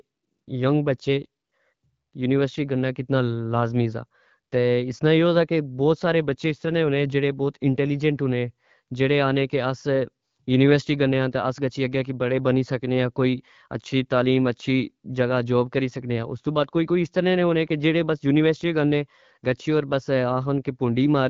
ینگ بچے یونیورسٹی گچھنا کتنا لاظمی سا تہ اسنا یو سا کہ بوت سارے بچے اس طرع نے ہونے یڑے بوت انٹیلیجنٹ ہونے جیڑے آحنے کہ آس یونیورسٹی گنے آں تہ آس اگہ گچھی تہ بڑے بنی سکنے آ کوئی اچھی تعلیم اچھی جگہ جاب کری سکنے آں استو بعد کوئی کوئی اس طرع نے ہونے کہ جیڑے بس یونیورسٹی گنے گچھی اور بس آحنے ہون پونڈی مارنی